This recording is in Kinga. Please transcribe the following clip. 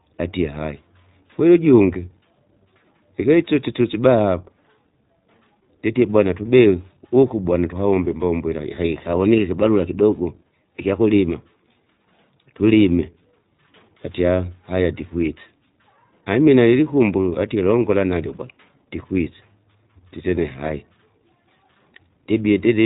atie haya. Kweli ujungi ikaisyusisyosi baha hapo, nditie bwana tubiu uku bwana tukawombe imbombo ila iahai ikawonike ikibarura kidogo ikyakulima. Tulime, atie haya ndikwisa amina lilikumbulu atie longola nalyo gwala, ndikwisa ndite ne haya, ndibie